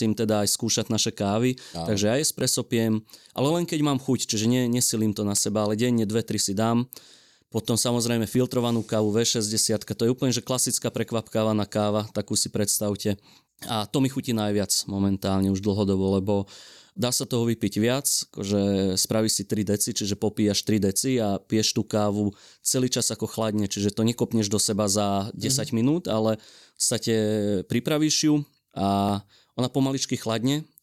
teda aj skúšať naše kávy, uh-huh. takže aj espresso pijem, ale len keď mám chuť, čiže nie, nesilím to na seba, ale denne dve, tri si dám. Potom samozrejme filtrovanú kávu V60, to je úplne že klasická prekvapkávaná káva, takú si predstavte. A to mi chutí najviac momentálne už dlhodobo, lebo uh, dá sa toho vypiť viac, že akože spravíš si 3 deci, čiže popíjaš 3 deci a piješ tú kávu celý čas ako chladne, čiže to nekopneš do seba za 10 mm-hmm. minút, ale v podstate pripravíš ju a ona pomaličky chladne